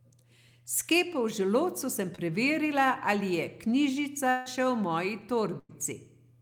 S kepo v želodcu sem preverila, ali je knjižica še v moji torbici.